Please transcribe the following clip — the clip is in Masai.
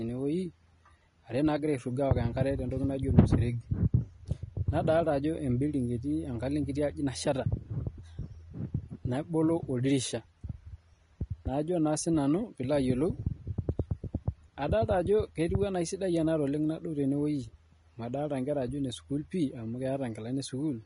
tenewoji, are naakira airrugo aok enkare tentoki naji ormuseregi. Nadolita ajo e building etii enkalo enkiti aji nasheta, nebolo oldirisha. Najo naa sinanu piilo ayielou, adolita ajo ketiu ena esidai enaare oleng' nadou tenewoji. Amu adolita inkera ajo ine sukuul pii amu eeta inkilani esukuul.